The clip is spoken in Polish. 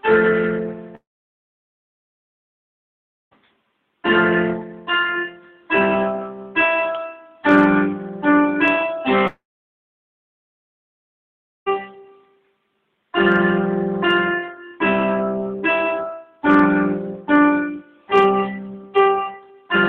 Thank you.